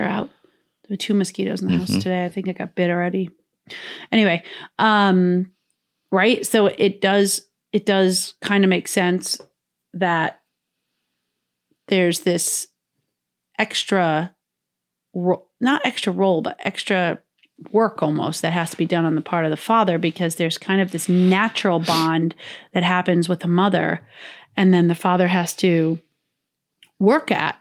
are out there were two mosquitoes in the mm-hmm. house today i think i got bit already Anyway, um, right? So it does it does kind of make sense that there's this extra ro- not extra role but extra work almost that has to be done on the part of the father because there's kind of this natural bond that happens with the mother and then the father has to work at